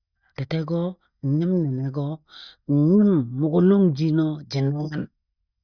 tɛtɛgɔ n nyim nɛnɛgɔ n nyim mʊgɔ lɔng jino jəna nyin?